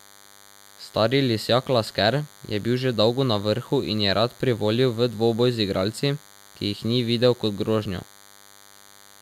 Stari lisjak Lasker je bil že dolgo na vrhu in je rad privolil v dvoboj z igralci, ki jih ni videl kot grožnjo.